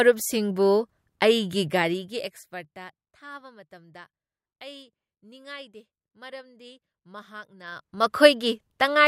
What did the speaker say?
ꯃꯔꯨꯞꯁꯤꯡꯕꯨ ꯑꯩꯒꯤ ꯒꯥꯔꯤꯒꯤ ꯑꯦꯛꯁꯄꯔꯠꯇ ꯊꯥꯕ ꯃꯇꯝꯗ ꯑꯩ ꯅꯤꯉꯉꯥꯏꯗꯦ ꯃꯔꯝꯗꯤ ꯃꯍꯥꯛꯅ ꯃꯈꯣꯏꯒꯤ